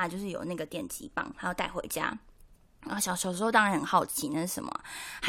就是有那个电击棒，他要带回家。然后小小时候当然很好奇那是什么，他